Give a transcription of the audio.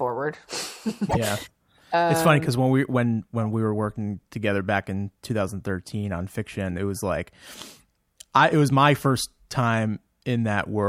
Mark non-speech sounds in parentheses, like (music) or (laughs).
(laughs) yeah um, it's funny because um, when we when when we were working together back in 2013 on fiction it was like i it was my first time in that world